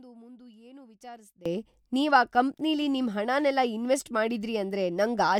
ಹಿಂದುಮುಂದು ಏನೂ ವಿಚಾರ್ಸ್ದೇ ನೀವ್‌ ಆ ಕಂಪ್ನಿಲಿ ನಿಮ್‌ ಹಣನೆಲ್ಲ ಇನ್ವೆಸ್ಟ್‌ ಮಾಡಿದ್ರಿ ಅಂದ್ರೆ ನಂಗ್‌